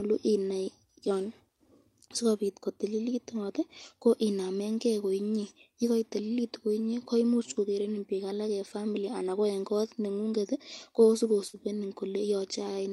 inai sikobit kotililit kot ko inamen ke koinye